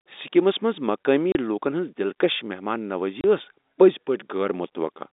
Succumbs منٛز مقٲمی لوکن ہنٛز دلکش مہمان نوازی ٲس پٔزۍ پٲٹھۍ غٲر متوقع۔